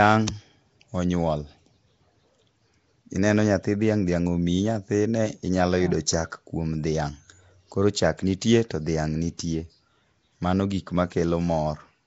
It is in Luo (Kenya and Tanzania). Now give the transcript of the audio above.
Dhiang' onyuol. Ineno nyathi dhiang' dhiang' omiyi nyathine inyalo yudo chak kuom dhiang'. Koro chak nitie to dhiang' nitie. Mano gik makelo mor nikech